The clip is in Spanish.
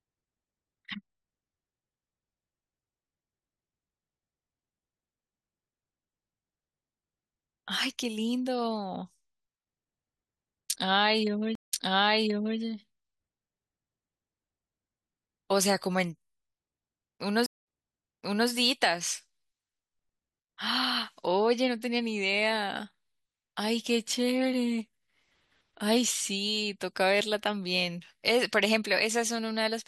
Ay, qué lindo. Ay, oye. O sea, como en unos días. Ah, oye, no tenía ni idea. Ay, qué chévere. Ay, sí, toca verla también. Es- por ejemplo, esas son una de las